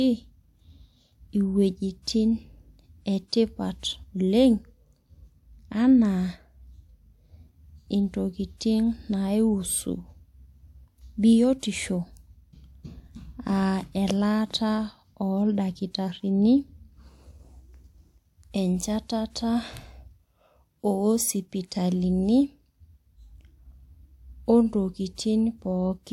iwejitin etipat oleng ena intokitin nai husu biotisho enaa elata oo ildakitarini enchatata oo sipitalini oo ntokitin pookin